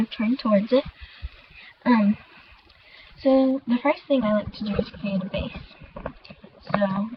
of turn towards it. Um, so the first thing I like to do is create a base. So I'm